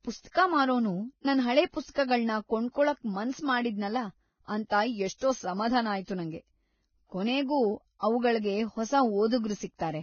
ಪುಸ್ತಕ ಮಾರೋನು ನನ್ ಹಳೆ ಪುಸ್ತಕಗಳ್ನ ಕೊಂಡ್ಕೊಳಕ್ ಮನ್ಸ್ ಮಾಡಿದ್ನಲ ಅಂತ‌ ಎಷ್ಟೋ ಸಮಾಧಾನ ಆಯ್ತು ನಂಗೆ. ಕೊನೆಗೂ ಅವ್ಗಳ್ಗೆ ಹೊಸ ಓದುಗ್ರು ಸಿಗ್ತಾರೆ.